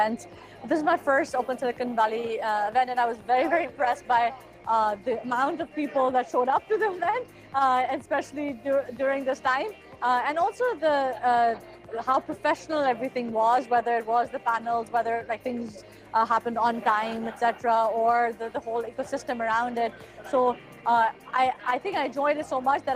events. This is my first Open Silicon Valley uh, event, and I was very, very impressed by uh, the amount of people that showed up to the event, uh, especially dur during this time, uh, and also the uh, how professional everything was, whether it was the panels, whether like things uh, happened on time, etc., or the, the whole ecosystem around it. So uh, I, I think I enjoyed it so much that